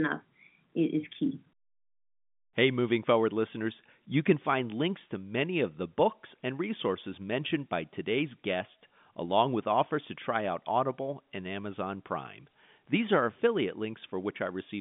enough, is key. Hey, moving forward listeners, you can find links to many of the books and resources mentioned by today's guest, along with offers to try out Audible and Amazon Prime. These are affiliate links for which I receive